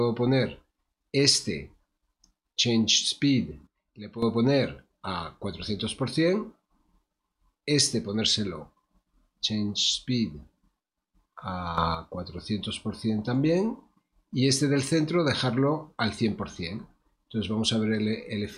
puedo poner este change speed le puedo poner a 400%, este ponérselo change speed a 400% también, y este del centro dejarlo al 100%. Entonces vamos a ver el,